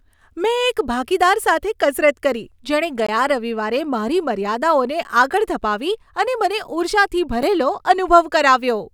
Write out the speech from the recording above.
મેં એક ભાગીદાર સાથે કસરત કરી જેણે ગયા રવિવારે મારી મર્યાદાઓને આગળ ધપાવી અને મને ઉર્જાથી ભરેલો અનુભવ કરાવ્યો.